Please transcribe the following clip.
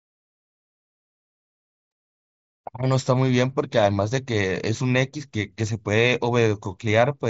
Ah, No está muy bien porque además de que es un X que, que se puede overclockear,